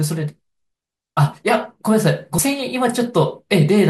それで、あ、いや、ごめんなさい。5000円、今ちょっと、え、例